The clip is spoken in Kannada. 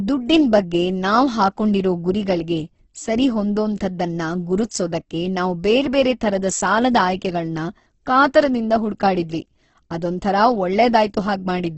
ದುಡ್ಡಿನ್‌ ಬಗ್ಗೆ ನಾವ್‌ ಹಾಕೊಂಡಿರೋ ಗುರಿಗಳ್ಗೆ ಸರಿಹೊಂದೋಂಥದ್ದನ್ನ ಗುರುತ್ಸೋದಕ್ಕೆ ನಾವು ಬೇರ್ಬೇರೆ ಥರದ ಸಾಲದ ಆಯ್ಕೆಗಳ್ನ ಕಾತರದಿಂದ ಹುಡುಕಾಡಿದ್ವಿ.. ಅದೊಂಥರ ಒಳ್ಳೆದಾಯ್ತು ಹಾಗ್ಮಾಡಿದ್ದು.